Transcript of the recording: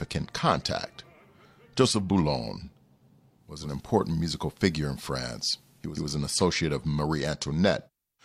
contact. Joseph Boulogne was an important musical figure in France. He was an associate of Marie Antoinette.